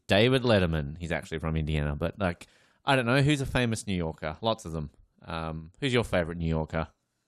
David Letterman. He's actually from Indiana, but like, I don't know who's a famous New Yorker. Lots of them. Um, who's your favorite New Yorker?